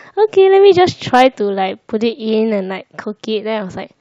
okay let me just try to like put it in and cook it then I was like